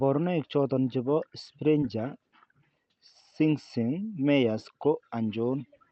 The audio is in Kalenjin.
kabarunaik choton chebo Spranger Schinze Myers ko achon ?